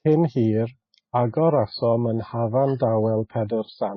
Cyn hir, angorasom yn hafan dawel Pedr